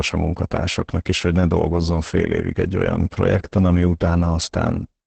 a munkatársaknak is, hogy ne dolgozzon fél évig egy olyan projekten, ami utána aztán